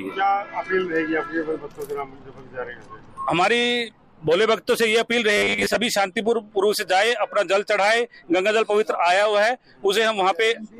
है क्या अपील रहेगी हमारी भोले भक्तों से ये अपील रहेगी कि सभी शांतिपूर्व पूर्व से जाए अपना जल चढ़ाए गंगा जल पवित्र आया हुआ है उसे हम वहाँ पे